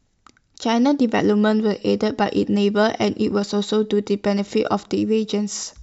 China development were aided by IT neighbour and IT was also to the benefit of the regions